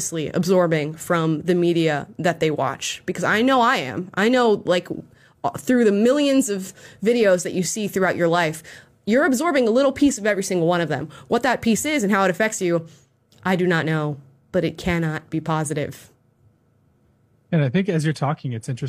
absorbing from the media that they watch because I know I am. I know, like, uh, through the millions of videos that you see throughout your life, you're absorbing a little piece of every single one of them. What that piece is and how it affects you, I do not know, but it cannot be positive. And I think as you're talking, it's interesting